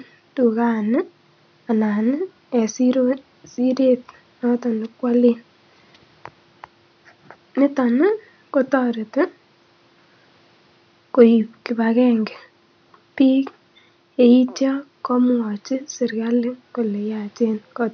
tuget ni anan en Siret nekoalen, niton ih kotareti koib kibagenge bik yeitia komwachi serkali kolenchin yachen